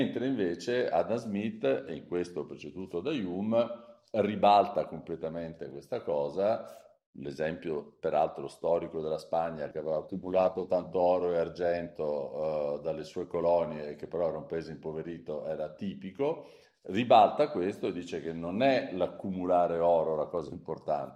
mentre invece Adam Smith, e in questo preceduto da Hume, ribalta completamente questa cosa l'esempio peraltro storico della Spagna che aveva accumulato tanto oro e argento eh, dalle sue colonie e che però era un paese impoverito era tipico, ribalta questo e dice che non è l'accumulare oro la cosa importante,